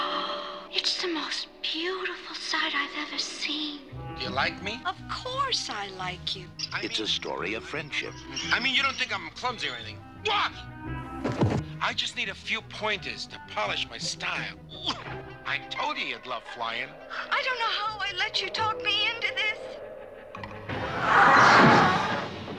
It's the most beautiful sight I've ever seen. Do you like me? Of course I like you. I it's mean, a story of friendship. I mean, you don't think I'm clumsy or anything. What? I just need a few pointers to polish my style. I told you you'd love flying. I don't know how I let you talk me into this.